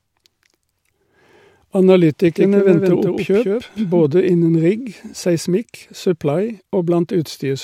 Analytikerne venter oppkjøp både innen rigg , seismikk , supply og blant